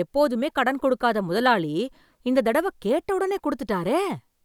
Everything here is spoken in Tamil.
எப்போதுமே கடன் கொடுக்காத முதலாளி இந்த தடவ கேட்ட உடனே கொடுத்துட்டாரே